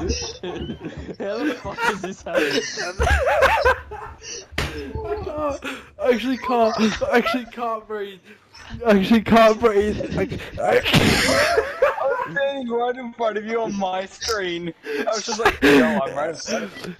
the fuck is this happening? can't. I actually can't. I actually can't breathe. I actually can't breathe. I, I... am standing right in front of you on my screen. I was just like, yo, I'm right in front of you.